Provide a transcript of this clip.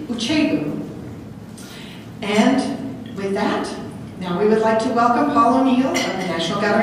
Uchegu. And with that, now we would like to welcome Paul O'Neill of the National Governors